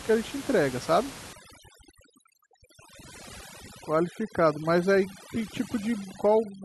que ele te entrega, sabe? Qualificado. Mas aí, que tipo de, qual o